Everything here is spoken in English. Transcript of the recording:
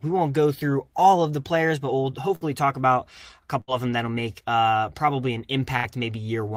We won't go through all of the players, but we'll hopefully talk about a couple of them that'll make uh, probably an impact, maybe year